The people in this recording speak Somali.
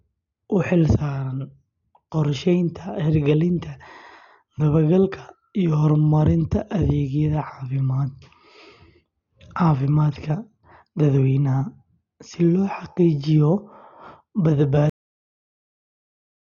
u xilsaaran qorsheynta, hirgelinta, dabagalka, iyo horumarinta adeegyada caafimaadka dadweynaha si loo xaqiijiyo badbaadada